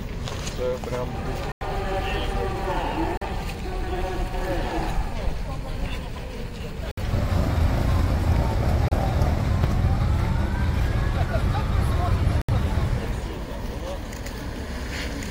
Це прям